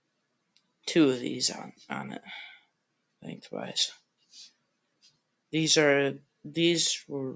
two of these on on it lengthwise. These are these were